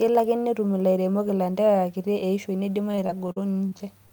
Kelo ake netum ilairemok ilanterera kitii eishioi neidim aitagoro ninche.